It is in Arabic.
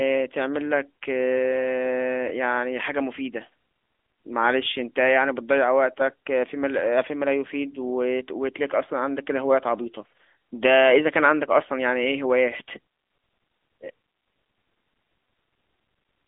تعمل لك اه... يعني حاجة مفيدة معلش انت يعني بتضيع وقتك آه، فيما لا- آه، فيما لا يفيد وت... وتلاقي اصلا عندك كده هوايات عبيطة ده اذا كان عندك اصلا يعني ايه هوايات